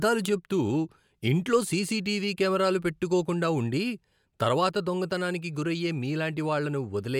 అబద్ధాలు చెప్తూ, ఇంట్లో సీసీటీవీ కెమెరాలు పెట్టుకోకుండా ఉండి, తర్వాత దొంగతనానికి గురయ్యే మీలాంటి వాళ్లను